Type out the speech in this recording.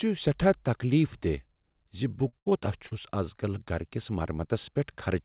چُھ سیٹھا تکلیف دہ زِ بہٕ كوتاہ چھُس اَز کل گھرٕ كِس مرمتس پیٹھ خرچ